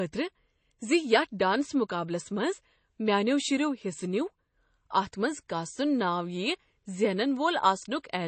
خٲطرٕ ز یتھ ڈانس مقابلس منز میانیو شریو حصہٕ نیُو، اتھ منٛز کس سنٛد ناو ییہِ زینن وول آسنک